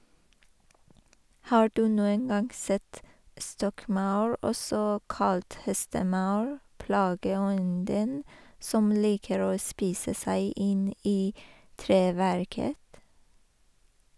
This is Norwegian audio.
Har du noen gang sett stokkmaur , også kalt hestemaur, plageånden som liker å spise seg inn i treverket?